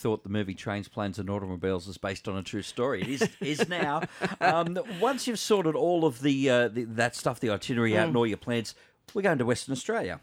thought the movie Trains, Planes and Automobiles is based on a true story? It is, is now. Um, once you've sorted all of the, uh, the, that stuff, the itinerary out mm. and all your plans, we're going to Western Australia.